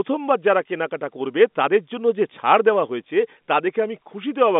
প্রথমবার যারা কেনাকাটা করবে তাদের জন্য যে ছাড় দেওয়া হয়েছে তা দেখে আমি খুশিতে অবাক